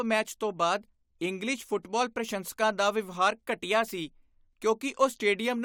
match ਤੋਂ ਬਾਅਦ English football ਪ੍ਰਸ਼ੰਸਕਾਂ ਦਾ ਵਿਵਹਾਰ ਘਟੀਆ ਸੀ ਕਿਉਂਕਿ ਉਹ ਸਟੇਡੀਅਮ